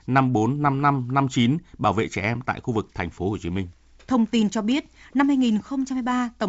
545559 bảo vệ trẻ em tại khu vực thành phố Hồ Chí Minh. Thông tin cho biết, năm 2023, tổng